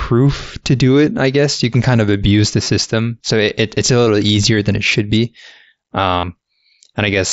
proof to do it, I guess. You can kind of abuse the system. So it, it, it's a little easier than it should be. Um, and I